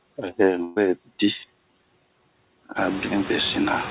A hee unwe dii ,a bin be sina mu.